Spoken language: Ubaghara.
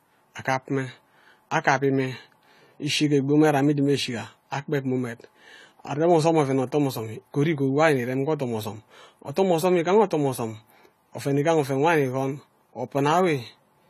agabim agabi mme ishi ke egbi omed amme idimi eshiga akpab mme are oven othom ozom igori gord nwo ari nni rem ke otham ozom othom ozom igaha othom ozom oven igaha oven nhee ari nni igun akpa ifa awe